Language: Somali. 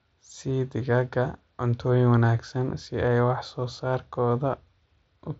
Sii digaagga cutoyiin wanaagsan si ay wax soo saarkodha u